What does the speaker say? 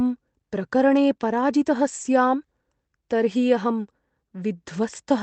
प्रकरणे पराजितः स्यां, तर्हि अहं विध्वस्तः